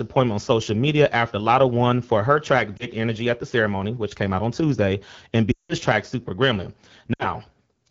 disappointment on social media after Latto won for her track Big Energy at the ceremony, which came out on Tuesday, and beat track Super Gremlin. Now,